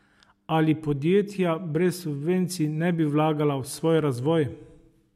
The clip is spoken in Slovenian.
Ali podjetja brez subvencij ne bi vlagala v svoj razvoj?